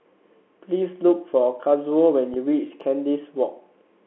please look for Kazuo when you reach Kandis Walk